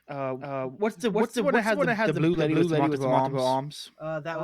uh, what's the what's the one that has the, the blue lady with the multiple arms? Uh, that